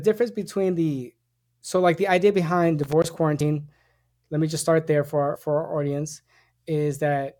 difference between the so like the idea behind divorce quarantine let me just start there for our, for our audience is that